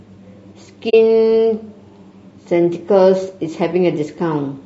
Skin Ceuticals is having a discount